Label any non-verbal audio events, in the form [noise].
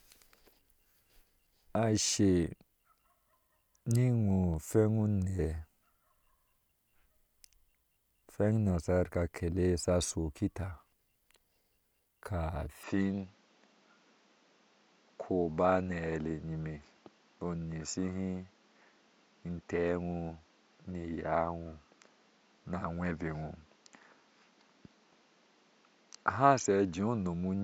[noise] ashɛ ni iwɔɔ fen unee fan nasar ka kde yee sha sho kita, kafin koba na aɛli yime yishihe inte wɔɔ ni iyagwɔɔ na awebe wɔɔ, ha she ajee unom